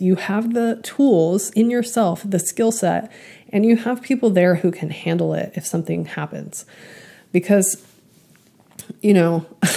you have the tools in yourself, the skill set, and you have people there who can handle it if something happens. Because, you know,